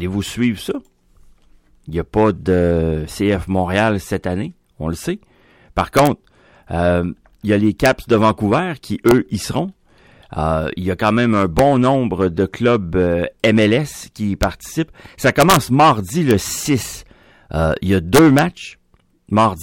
allez-vous suivre ça? Il n'y a pas de CF Montréal cette année, on le sait. Par contre, euh, il y a les Caps de Vancouver qui, eux, y seront. Euh, il y a quand même un bon nombre de clubs MLS qui y participent. Ça commence mardi le 6. il y a deux matchs, mardi